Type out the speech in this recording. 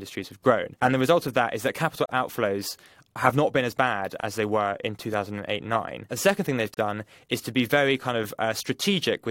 industries have grown. And the result of that is that capital outflows have not been as bad as they were in 2008 9. The second thing they've done is to be very kind of uh, strategic